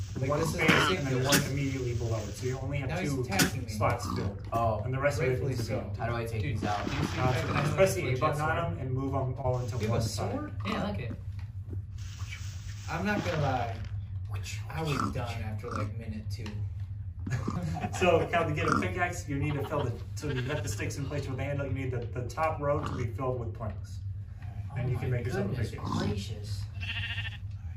like one space and then one immediately below it. So you only have now two spots filled. Oh, and the rest Rightfully of it is so. How do I take these out? Uh, press the A button on them and move them all into one sword? Yeah, I like it. I'm not gonna lie. I was done after like minute two. so Cal, to get a pickaxe, you need to fill the to let the sticks in place with the handle. You need the, the top row to be filled with planks, and you oh can make yourself a pickaxe. Gracious.